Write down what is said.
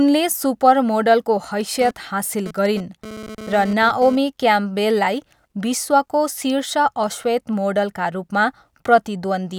उनले सुपर मोडलको हैसियत हासिल गरिन् र नाओमी क्याम्पबेललाई विश्वको शीर्ष अश्वेत मोडलका रूपमा प्रतिद्वन्द्वी